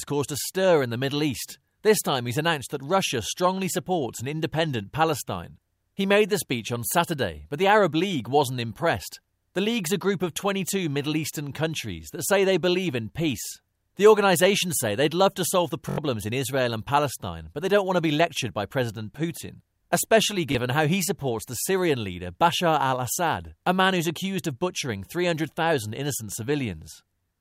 caused a stir in the Middle East. This time he's announced that Russia strongly supports an independent Palestine. He made the speech on Saturday, but the Arab League wasn't impressed. The League's a group of 22 Middle Eastern countries that say they believe in peace. The organisations say they'd love to solve the problems in Israel and Palestine, but they don't want to be lectured by President Putin, especially given how he supports the Syrian leader Bashar al Assad, a man who's accused of butchering 300,000 innocent civilians.